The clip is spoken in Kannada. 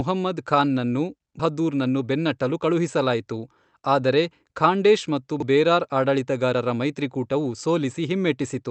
ಮುಹಮ್ಮದ್ ಖಾನ್ ನನ್ನು ಬಹದ್ದೂರ್ ನನ್ನು ಬೆನ್ನಟ್ಟಲು ಕಳುಹಿಸಲಾಯಿತು ಆದರೆ ಖಾಂಡೇಶ್ ಮತ್ತು ಬೇರಾರ್ ಆಡಳಿತಗಾರರ ಮೈತ್ರಿಕೂಟವು ಸೋಲಿಸಿ ಹಿಮ್ಮೆಟ್ಟಿಸಿತು.